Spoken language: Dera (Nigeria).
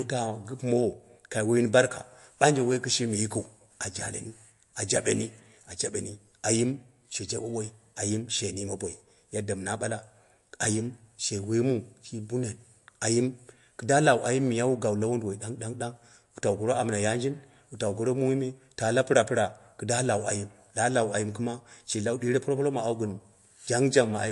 taa an gɨpɨ mow kai wuni barka ɓanje woi kishimi yikiu a jaleni, a jabeni yikiu a jaleni, a jabeni, a jabeni yim she jaɓeboi ayim she nime boi yadda mɨ na ɓala ayim she wui mu shi bunen, ayim, kɨda law ayim miya wu gawu la wunduwoi ɗang dang ɗang wu tawu goro amna yangin wu tawu gor mui ma, taa la pira pira da lawo ayim da lau, ayim kɨma shi la u ɗiure polo polok ma aw gɨn jangjang ma ayim